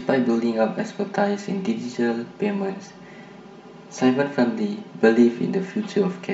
despite building up expertise in digital payments Sivan firmly believes in the future of